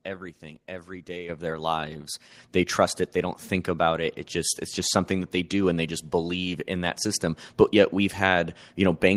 everything, every day of their lives. They trust it. They don't think about it. It just it's just something that they do, and they just believe in that system. But yet we've had you know banking